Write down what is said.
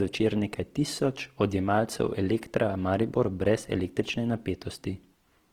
zvečer nekaj tisoč odjemalcev Elektra Maribor brez električne napetosti.